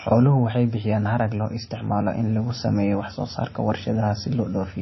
Xooluhu waxay bixiyaan harag loo isticmaalo in lagu sameeyo wax soo saarka warshadaha si loo dhoofiyo.